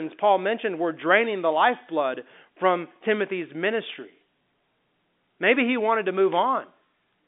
Paul mentioned were draining the lifeblood from Timothy's ministry. Maybe he wanted to move on